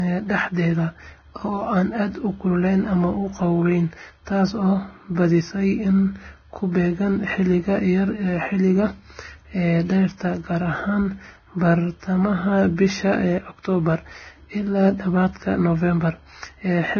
dhexdhexaad ah oo aan aad u kululayn ama u qabownayn, taas oo badiyaa ku beegan xilliga dayrta, gaar ahaan bartamaha bisha Oktoobar ilaa dabayaaqada Noofembar. Xilligan